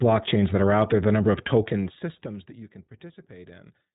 blockchains that are out there, the number of token systems that you can participate in.